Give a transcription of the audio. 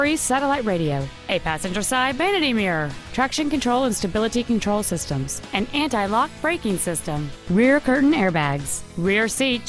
satellite radio, a passenger-side vanity mirror, traction control and stability control systems, an anti-lock braking system, rear curtain airbags, rear seat